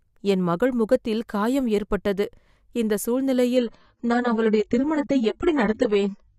என் மகள் முகத்தில் காயம் ஏற்பட்டது, இந்த சூழ்நிலையில் நான் அவளுடைய திருமணத்தை எப்படி நடத்துவேன்